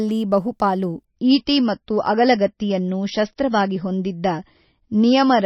ಬಹುಪಾಲು, ಈಟಿ ಮತ್ತು ಅಗಲಗತ್ತಿಯನ್ನು ಶಸ್ತ್ರವಾಗಿ ಹೊಂದಿದ್ದ ನಿಯಮರಹಿತ